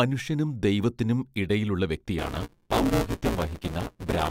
മനുഷ്യനും ദൈവത്തിനും ഇടയിലുള്ള വ്യക്തിയാണ് പൗരോഹിത്യം വഹിക്കുന്ന ബ്രാഹ്മണൻ